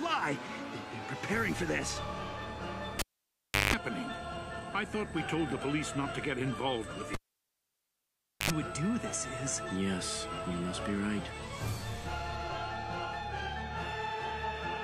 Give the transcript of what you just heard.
lie. They've been preparing for this. happening? I thought we told the police not to get involved with the who would do this is... Yes, you must be right.